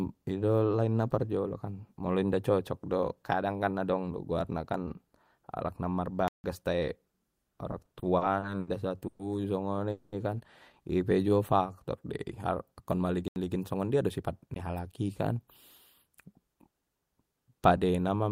Ido lain na parjolo kan molo inda cocok do kadang kan adong do goarna kan alak na marbagas te orang tua na inda satuju songoni kan ipe juo faktor dei akkon maligin-ligin songon dia do sifat ni halak i kan, padena